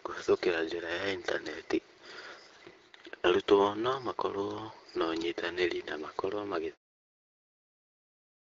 kũhĩtũkĩra njĩra ya intaneti, arutwo no makorwo na ũnyitanĩrĩ na makorwo magĩĩka maratathi